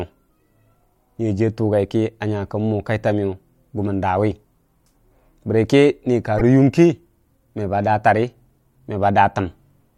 niyajiyu a tugai kə a nya kən mʊʊ kai ja məyu gumən dawi bərəkə nii karə yuum kə meba datarə me ba da təm